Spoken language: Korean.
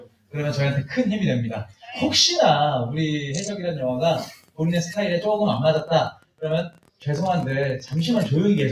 그러면 저희한테 큰 힘이 됩니다. 혹시나 우리 해적이라는 영화가 본인의 스타일에 조금 안 맞았다. 그러면 죄송한데 잠시만 조용히 계셔